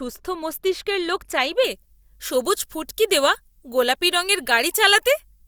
সুস্থ মস্তিষ্কের লোক চাইবে সবুজ ফুটকি দেওয়া গোলাপী রঙের গাড়ি চালাতে?